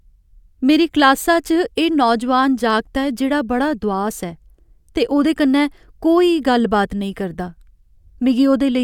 मेरी क्लासा च एह् नौजोआन जागत ऐ जेह्ड़ा बड़ा दुआस ऐ ते ओह्दे कन्नै कोई गल्ल बात नेईं करदा। मिगी ओह्दे